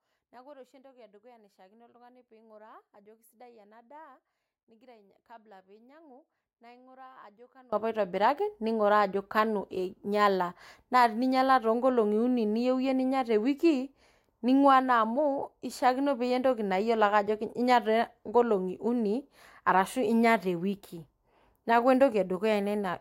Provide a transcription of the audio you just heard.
Neeku ore entoki edukuya naaishaakino ning'uraa ajo kisidai ena daa kabula piinyiang'u naaing'uraa ajo kanu apa itobiraki ashuu kanu inyala. naa tenainyala too nkolong'i uni neiyieu iyie ninya te wiki naing'waa naa amuu kishaakino ninyang'u entoki niyiolo ajo inya too nkolong'i uni arashu inya te wiki. Neeku entoki edukuya